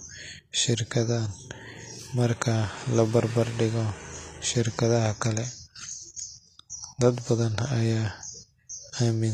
shirkada marki la barbar dhigo shirkadaha kale ,dad badan aya aaminsan